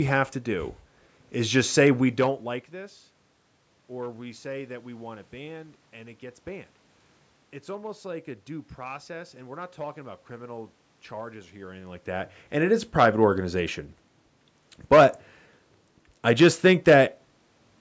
have to do is just say we don't like this, or we say that we want it banned, and it gets banned. It's almost like a due process, and we're not talking about criminal charges here or anything like that. And it is a private organization, but I just think that